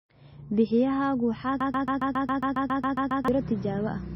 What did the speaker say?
Bixiyahaagu waxa tiro tijaabo ah.